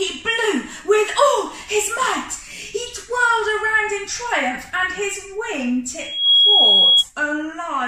blew with all his might. He twirled around in triumph and his wing tipped caught a light.